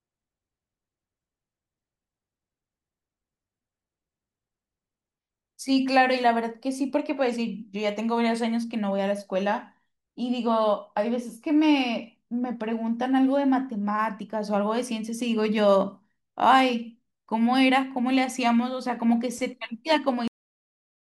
Sí, claro, y la verdad que sí, porque pues sí, yo ya tengo varios años que no voy a la escuela y digo, hay veces que me, me preguntan algo de matemáticas o algo de ciencias y digo yo, ay, ¿cómo era? ¿Cómo le hacíamos? O sea, como que se te olvida, como